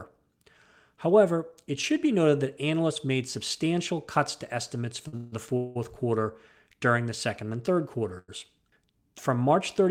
However, it should be noted that analysts made substantial cuts to estimates for the fourth quarter during the second and third quarters. From March